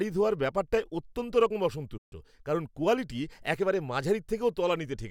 ধোয়ার ব্যাপারটায় অত্যন্তরকম অসন্তুষ্ট কারণ কোয়ালিটি একেবারে মাঝারির থেকেও তলানিতে